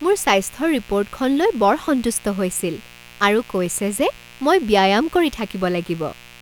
মোৰ স্বাস্থ্যৰ ৰিপৰ্টখন লৈ বৰ সন্তুষ্ট হৈছিল আৰু কৈছে যে মই ব্যায়াম কৰি থাকিব লাগিব।